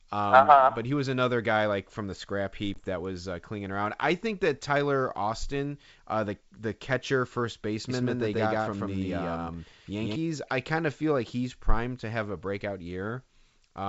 Um, uh-huh. But he was another guy like from the scrap heap that was uh, clinging around. I think that Tyler Austin, uh, the the catcher first baseman that they got from the um, Yankees, I kind of feel like he's primed to have a breakout year.